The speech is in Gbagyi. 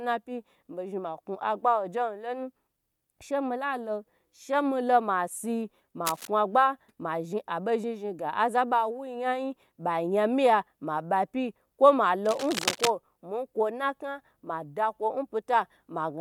na pyi ma kwu agba ho n lo nu she mi la lo ma kwu agba ga aza n be wuyi nyan be nyamiya mi zhyi pyi koi ma lo n zuko myi ko nakna vnunu ma dako n pyita ma